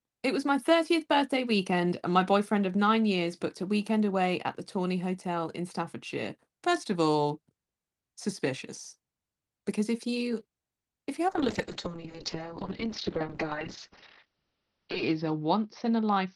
It was my 30th birthday weekend, and my boyfriend of nine years booked a weekend away at the Tawny Hotel in Staffordshire. First of all, suspicious. Because if you if you have a look at the Tawny Hotel on Instagram, guys, it is a once in a